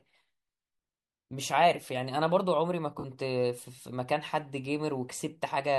مش عارف يعني انا برضو عمري ما كنت في في مكان حد جيمر وكسبت حاجة